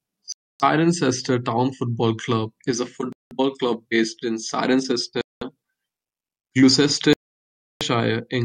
Cirencester Town Football Club is a football club based in Cirencester, Gloucestershire,